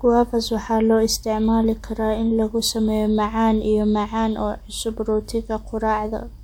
Guavas waxaa loo isticmaali karaa in lagu sameeyo macaan iyo macaan oo cusub rootiga quraacda.